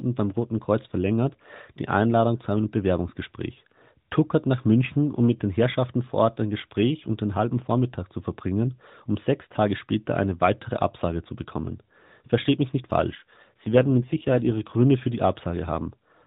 beim Roten Kreuz verlängert, die Einladung zu einem Bewerbungsgespräch. Tuckert nach München, um mit den Herrschaften vor Ort ein Gespräch und den halben Vormittag zu verbringen, um sechs Tage später eine weitere Absage zu bekommen. Versteht mich nicht falsch, sie werden mit Sicherheit ihre Gründe für die Absage haben.